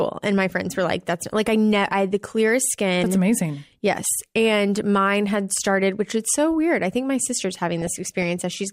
and my friends were like, "That's like I ne- I had the clearest skin." That's amazing. Yes, and mine had started, which is so weird. I think my sister's having this experience as she's